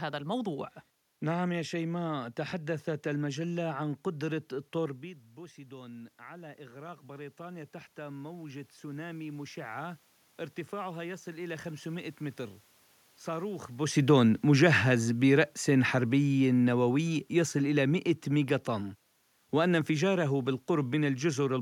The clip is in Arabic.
هذا الموضوع؟ نعم يا شيماء تحدثت المجلة عن قدرة توربيد بوسيدون على إغراق بريطانيا تحت موجة تسونامي مشعة ارتفاعها يصل إلى 500 متر صاروخ بوسيدون مجهز برأس حربي نووي يصل إلى 100 ميجا طن. وان انفجاره بالقرب من الجزر